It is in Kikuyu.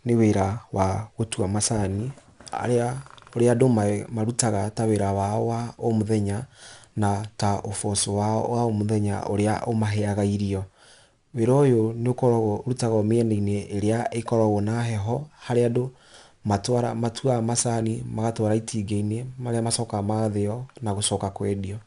nĩ wĩra wa gũtua macani, ũrĩa andũ marutaga ta wĩra wao wa o mũthenya, na ta ũboco wao wa o mũthenya ũrĩa ũmaheaga irio. wĩra ũyũ nĩ ũkoragwo, ũrutagwo mĩena-inĩ ĩrĩa ĩkoragwo na irio harĩa andũ matuaga macani, magatwara itinga-inĩ, marĩa macokaga magathĩo, na gũcoka kwendio.